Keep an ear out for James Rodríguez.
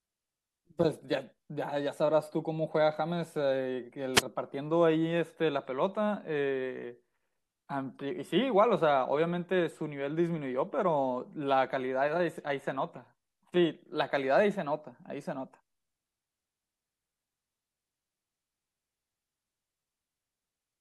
Pues ya, ya, ya sabrás tú cómo juega James, eh, que el repartiendo ahí este, la pelota. eh, ampli- y sí, igual, o sea, obviamente su nivel disminuyó, pero la calidad ahí, ahí se nota. Sí, la calidad ahí se nota, ahí se nota.